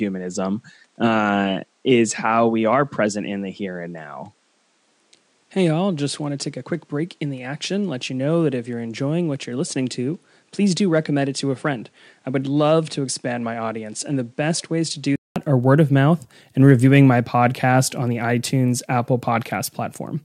humanism, uh, is how we are present in the here and now. Hey, all, just want to take a quick break in the action, let you know that if you're enjoying what you're listening to, please do recommend it to a friend. I would love to expand my audience, and the best ways to do that are word of mouth and reviewing my podcast on the iTunes Apple Podcast platform.